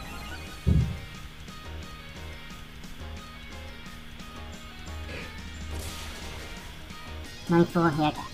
Ninety-four, yeah, okay.